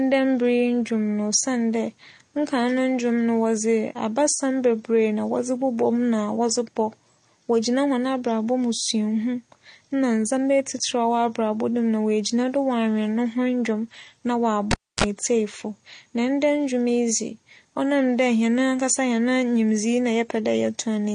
ndɛ mber yi ndwom osiandɛ, nkan no ndwom no, wͻdze abasɛm beberee na wͻdze bobͻ mu na wͻdze bͻ. Wogyina hͻn abrabͻ mu suahu nna ndzɛmba etsitsir a ͻwͻ abrabͻ no mu, woegyina do wͻawen no ho ndwom wͻabͻ etsiefo. Na ndɛ ndwom yi dze, ͻnam dɛ hɛn ankasa hɛn enyimdzee na yɛpɛ dɛ yɛtͻn